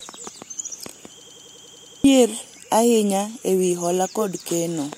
adier , ahinya ewi hola kod keno